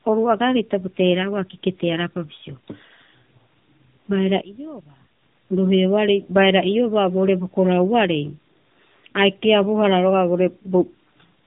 Oru agaarei hita bo teeraa'oa, akeke tearapa bisio, baera'iobaa roheoarei, baera'iobaa boo'ore bo korauarei a ekeabohara roga'a oo'ore,